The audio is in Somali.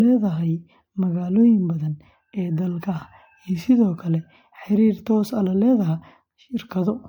leedahay magaalooyin badan oo dalka ah iyo sidoo kale xiriir toos ah la leh shirkado.